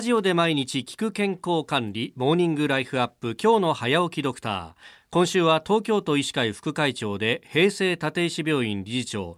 ジオで毎日聞く健康管理モーニングライフアップ今日の早起きドクター今週は東京都医師会副会長で平成立石病院理事長